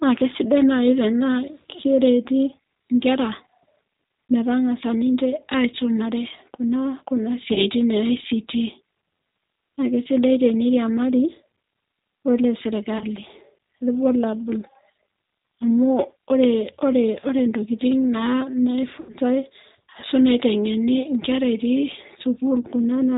naa kisidai naaji tenaa kereti inkera metangasa ninche aisumare Kuna siatin e ICT.naakisidai teneiriamari onesirkali. iyiolo amu ore ntokitin naaifunsae ashu nitengeni nkera etii sukuul, Kuna